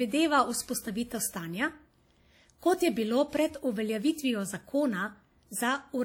predvidevava vzpostavitev stanja, kot je bilo pred uveljavitvijo zakona za